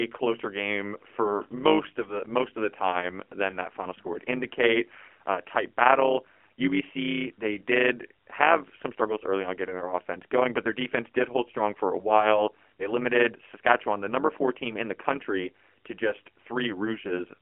a closer game for most of the most of the time than that final score would indicate. Uh, tight battle. UBC they did have some struggles early on getting their offense going, but their defense did hold strong for a while. They limited Saskatchewan, the number four team in the country, to just three rouges